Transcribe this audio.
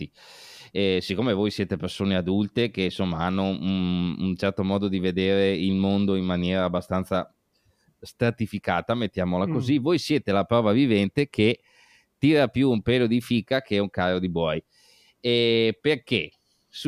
E, siccome voi siete persone adulte che insomma hanno un, un certo modo di vedere il mondo in maniera abbastanza stratificata, mettiamola mm. così, mm. voi siete la prova vivente che tira più un pelo di fica che un caro di buoi. E perché?